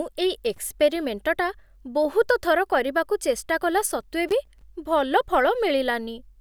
ଏଇ ଏକ୍ସପେରିମେଣ୍ଟ୍ଟା ବହୁତ ଥର କରିବାକୁ ଚେଷ୍ଟା କଲା ସତ୍ତ୍ୱେ ବି ଭଲ ଫଳ ମିଳିଲାନି ।